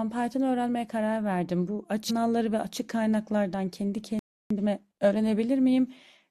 Python öğrenmeye karar verdim. Bu açık kanalları ve açık kaynaklardan kendi kendime öğrenebilir miyim?